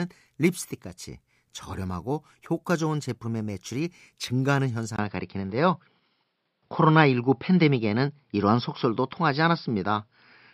립스틱 같이 저렴하고 효과 좋은 제품의 매출이 증가하는 현상을 가리키는데요. 코로나19 팬데믹에는 이러한 속설도 통하지 않았습니다.